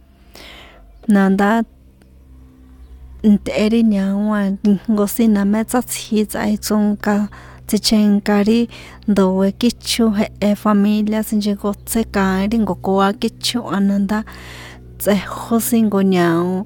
na ndá nn tꞌe ri ñao a ijnko sin na mé sátsji tsꞌajichronka tsichenka ri ndoe kícho jehe familia sinchenkotsé kaín ri nko̱koa kícho a na ndá tsꞌejó jnko ñao